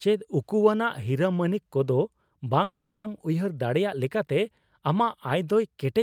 ᱪᱮᱫ ᱩᱠᱩᱣᱟᱱᱟᱜ ᱦᱤᱨᱟᱹᱢᱟᱹᱱᱤᱠ ᱠᱚ ᱫᱚ ᱵᱟᱝ ᱩᱭᱦᱟᱹᱨ ᱫᱟᱲᱮᱭᱟᱜ ᱞᱮᱠᱟᱛᱮ ᱟᱢᱟᱜ ᱟᱭ ᱫᱚᱭ ᱠᱮᱴᱮᱡ